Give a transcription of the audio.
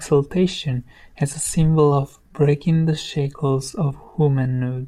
"Exaltation" as a symbol of "breaking the shackles of womanhood".